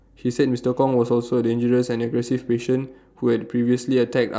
he said Mister Kong was also A dangerous and aggressive patient who had previously attacked